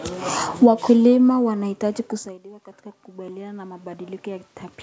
Wakulima wanahitaji kusaidiwa katika kukabiliana na mabadiliko ya tabianchi.